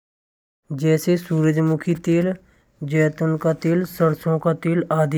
जैसे सूरजमुखी तीर जैतून का तेल सरसों का तेल आदि